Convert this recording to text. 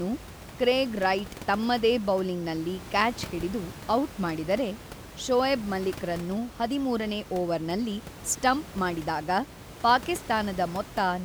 Craig Wright ತಮ್ಮದೇ ಬೌಲಿಂಗ್‌ನಲ್ಲಿ catch ಹಿಡಿದು ಔಟ್‌ ಮಾಡಿದರೆ, ಶೋಯೆಬ್ ಮಲಿಕ್‌ರನ್ನು ಹದಿಮೂರನೇ ಓವರ್‌ನಲ್ಲಿ ಸ್ಟಂಪ್ ಮಾಡಿದಾಗ ಪಾಕಿಸ್ತಾನದ ಮೊತ್ತ